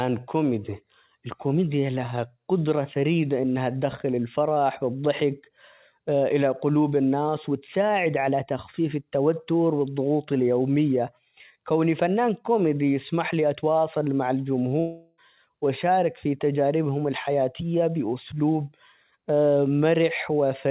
كوميدي الكوميديا لها قدرة فريدة إنها تدخل الفرح ،والضحك إلى قلوب الناس وتساعد على تخفيف التوتر ،والضغوط اليومية ،كوني فنان كوميدي يسمح لي أتواصل مع الجمهور ،وأشارك في تجاربهم الحياتية بأسلوب مرح ،وفريد